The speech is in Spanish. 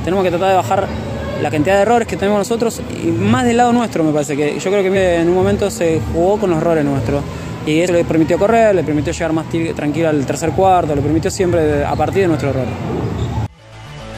Tenemos que tratar de bajar la cantidad de errores que tenemos nosotros y más del lado nuestro, me parece. que Yo creo que Mitre en un momento se jugó con los errores nuestros y eso le permitió correr, le permitió llegar más tranquilo al tercer cuarto, le permitió siempre a partir de nuestro error.